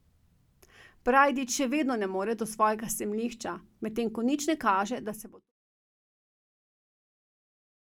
Brajdič še vedno ne more do svojega zemljišča, medtem ko nič ne kaže, da se bo to prav kmalu spremenilo.